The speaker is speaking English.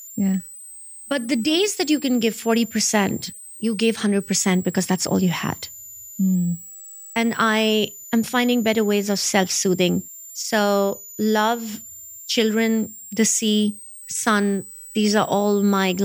Yeah. But the days that you can give 40%, you gave 100% because that's all you had. Mm. And I am finding better ways of self soothing so, love, children, the sea, sun, these are all my